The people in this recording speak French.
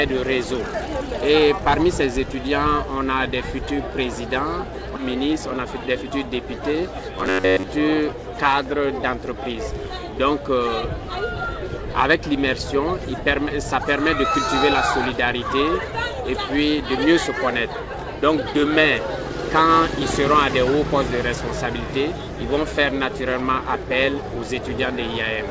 de réseaux. Et parmi ces étudiants, on a des futurs présidents, ministres, on a des futurs députés, on a des futurs cadres d'entreprise. Donc, euh, avec l'immersion, ça permet de cultiver la solidarité et puis de mieux se connaître. Donc demain, quand ils seront à des hauts postes de responsabilité, ils vont faire naturellement appel aux étudiants de l'IAM.